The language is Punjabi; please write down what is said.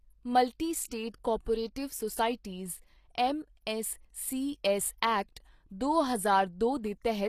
multi state cooperative societies MSCS act, ਦੋ ਹਜ਼ਾਰ ਦੋ ਦੇ ਤਹਿਤ